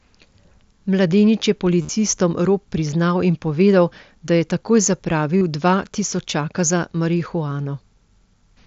Mladenič je policistom rop priznal in povedal, da je takoj zapravil dva tisočaka za marihuano.